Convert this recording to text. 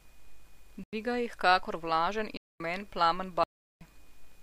Dviga jih kakor vlažen rumen plamen